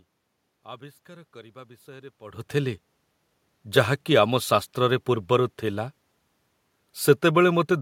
"ଆବିଷ୍କାର" କରିବା ବିଷୟରେ ପଢ଼ୁଥିଲି, ଯାହାକି ଆମ ଶାସ୍ତ୍ରରେ ପୂର୍ବରୁ ଥିଲା, ସେତେବେଳେ ମୋତେ